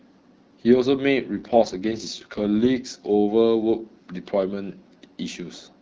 he also made reports against his colleagues over work deployment issues